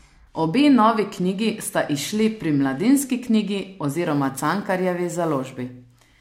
Obe novi knjigi sta izšli pri Mladinski knjigi oziroma Cankarjevi založbi.